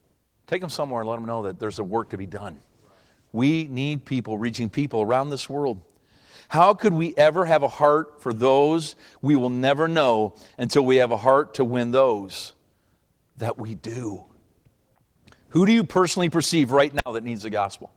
Take them somewhere and let them know that there's a work to be done. We need people reaching people around this world. How could we ever have a heart for those we will never know until we have a heart to win those that we do? Who do you personally perceive right now that needs the gospel?